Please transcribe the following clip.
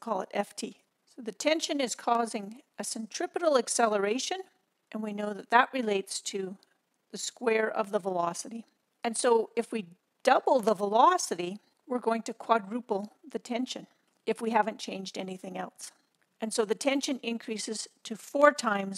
call it Ft. So the tension is causing a centripetal acceleration, and we know that that relates to the square of the velocity. And so if we double the velocity, we're going to quadruple the tension if we haven't changed anything else. And so the tension increases to four times